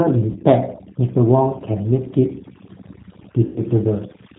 impact Mister Wang can make it debatable